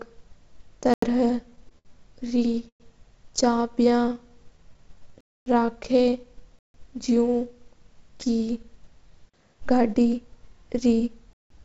तरीका रे चाब्या रख्या जसा के गाडी रे